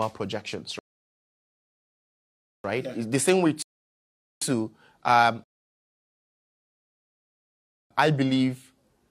about projections, right? Yeah. The same way too. Um, I believe